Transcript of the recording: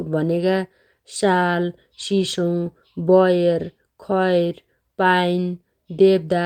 भनेगा साल, सिसौ, बयर, खैर, पाइन, देवदार,